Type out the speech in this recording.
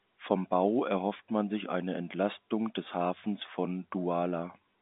Vom Bau erhofft man sich eine Entlastung des Hafens von Douala.